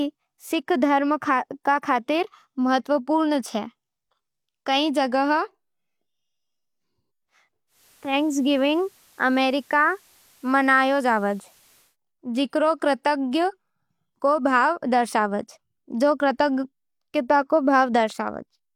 सिख धर्म खातर महत्वपूर्ण होवे। कई जगह थैंक्सगिविंग अमेरिका मनावै, जिकरो कृतज्ञता रो भाव दर्शावज।